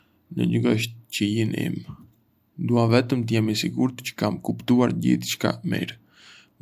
ngë është çëllimi im. Dua vetëm të jem i sigurt çë kam kuptuar gjithçka mirë.